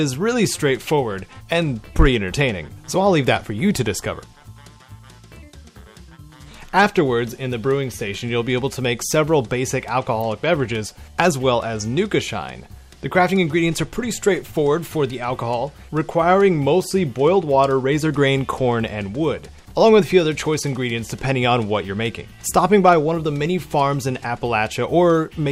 is really straightforward and pretty entertaining, so I'll leave that for you to discover. Afterwards, in the brewing station, you'll be able to make several basic alcoholic beverages, as well as Nuka Shine. The crafting ingredients are pretty straightforward for the alcohol, requiring mostly boiled water, Razorgrain, corn, and wood, along with a few other choice ingredients depending on what you're making. Stopping by one of the many farms in Appalachia or